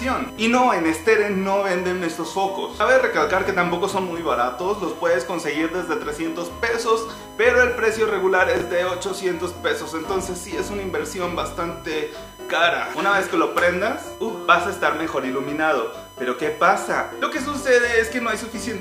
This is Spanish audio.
Y no, en Steren no venden estos focos. Cabe recalcar que tampoco son muy baratos, los puedes conseguir desde 300 pesos, pero el precio regular es de 800 pesos, entonces sí es una inversión bastante cara. Una vez que lo prendas, vas a estar mejor iluminado. Pero ¿qué pasa? Lo que sucede es que no hay suficiente